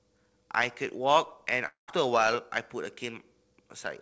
I could walk and after a while I put a cane aside